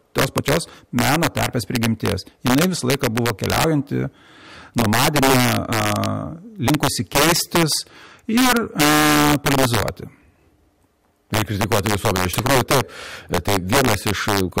tos pačios meno terpės prigimties. Jis visą laiką buvo keliaujanti, nomadinė, a, linkusi keistis, ir a, polemizuoti. Ir kritikuoti visuomenę. Iš tikrųjų, taip. Tai vienas iš, ko